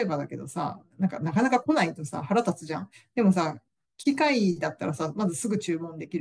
えばだけどさ、なんかなかなか来ないとさ、腹立つじゃん。でもさ、機械だったらさ、まずすぐ注文でき